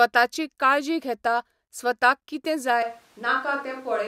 स्वताची काळजी घेता, स्वताक कितें जाय, नाका तें पळेता.